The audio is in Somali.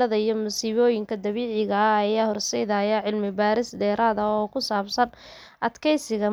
iyo masiibooyinka dabiiciga ah ayaa horseedaya cilmi-baaris dheeraad ah oo ku saabsan adkeysiga